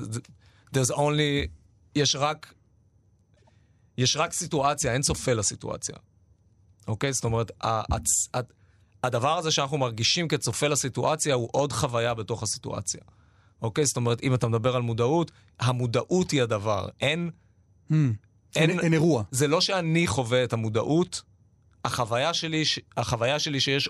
there's only, יש רק, יש רק סיטואציה, אין סופה לסיטואציה. אוקיי? זאת אומרת, הצ, הד, הדבר הזה שאנחנו מרגישים כצופה לסיטואציה הוא עוד חוויה בתוך הסיטואציה. אוקיי? זאת אומרת, אם אתה מדבר על מודעות, המודעות היא הדבר. אין... Mm. אין, אין, אין אירוע. זה לא שאני חווה את המודעות, החוויה שלי, החוויה שלי שיש